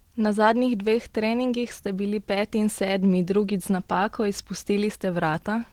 Na zadnjih dveh treningih ste bili peti in sedmi, drugič z napako, izpustili ste vrata?